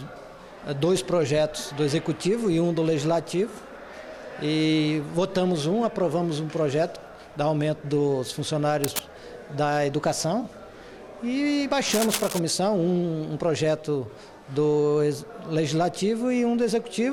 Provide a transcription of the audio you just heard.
eh, dois projetos do executivo e um do legislativo e votamos um, aprovamos um projeto da aumento dos funcionários da educação e baixamos para a comissão um, um projeto do legislativo e um do executivo